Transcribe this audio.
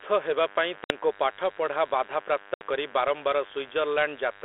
ହେବା ପାଇଁ ତାଙ୍କୁ ପାଠପଢ଼ା ବାଧାପ୍ରାପ୍ତ କରି ବାରମ୍ବାର ସ୍ୱିଜର୍‌ଲ୍ୟାଣ୍ଡ୍ ଯାତ୍ରା